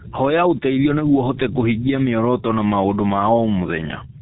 Hoya ũteithio nĩguo ũhote kũhingia mĩoroto na maũndũ ma o mũthenya.